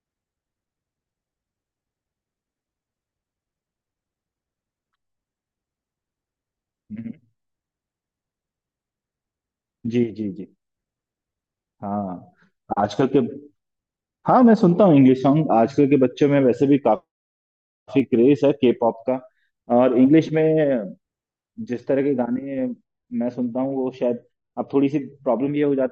हम्म, जी जी जी हाँ आजकल के हाँ मैं सुनता हूँ इंग्लिश सॉन्ग आजकल के बच्चों में वैसे भी काफी क्रेज है के पॉप का और इंग्लिश में जिस तरह के गाने मैं सुनता हूँ वो शायद अब थोड़ी सी प्रॉब्लम ये हो जाती